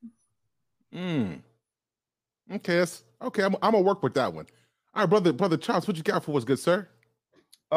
Mm. Okay. okay. I'm, I'm going to work with that one. All right, brother, brother Charles, what you got for what's good, sir?